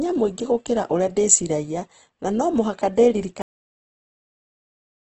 mũingĩ gũkĩra ũrĩa ndĩciragia, na no mũhaka ndĩririkanagie